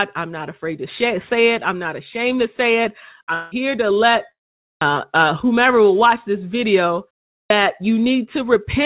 I'm not afraid to sh- say it. I'm not ashamed to say it. I'm here to let uh, uh, whomever will watch this video that you need to repent.